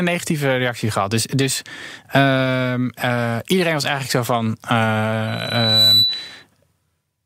negatieve reactie gehad. Dus, dus ehm, eh, iedereen was eigenlijk zo van. Eh, ehm,